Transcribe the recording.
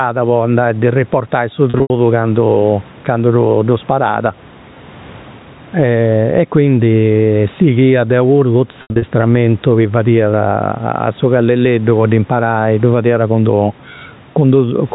po andai a ddi riportai su trudu candu candu ddu sparat. E quindi ddu sighia deu puru totu s'addestramentu chi fadiat a su calleleddu po ddu imparai, ddu fadiat cun dd'unu